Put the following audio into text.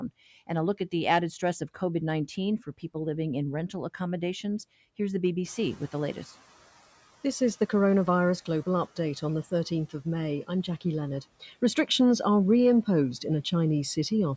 And a look at the added stress of COVID 19 for people living in rental accommodations. Here's the BBC with the latest. This is the Coronavirus Global Update on the 13th of May. I'm Jackie Leonard. Restrictions are reimposed in a Chinese city after